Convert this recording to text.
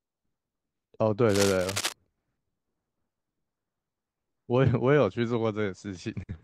哦，对对对，我也我也有去做过这个事情。